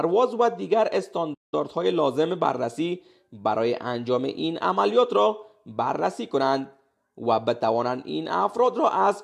پرواز و دیگر استانداردهای لازم بررسی برای انجام این عملیات را بررسی کنند و بتوانند این افراد را از